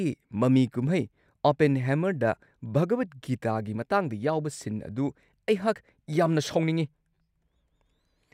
ꯃꯃꯤ-ꯀꯨꯝꯍꯩ "ꯑꯣꯄꯦꯟꯍꯥꯏꯃꯔ"ꯗ ꯚꯒꯋꯗ ꯒꯤꯇꯥꯒꯤ ꯃꯇꯥꯡꯗ ꯌꯥꯎꯕ ꯁꯤꯟ ꯑꯗꯨ ꯑꯩꯍꯥꯛ ꯌꯥꯝꯅ ꯁꯥꯎꯅꯤꯡꯉꯤ ꯫